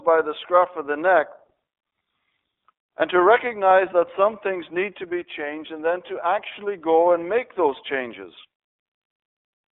by the scruff of the neck, and to recognize that some things need to be changed, and then to actually go and make those changes.